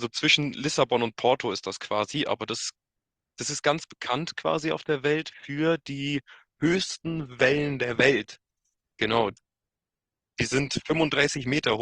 zwischen Lissabon und Porto ist das quasi, aber das, das ist ganz bekannt quasi auf der Welt für die höchsten Wellen der Welt. Genau, Die sind 35 Meter